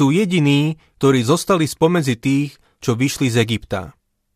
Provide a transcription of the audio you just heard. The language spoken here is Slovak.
jediní, ktorí zostali spomedzi tých, čo vyšli z Egypta.